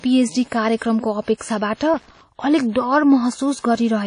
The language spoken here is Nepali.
पिएचडी कार्यक्रमको अपेक्षाबाट अलिक डर महसुस गरिरहेको